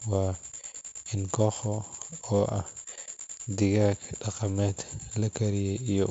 bosha, daqanka kale